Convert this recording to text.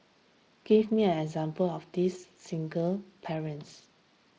give me an example of this single parents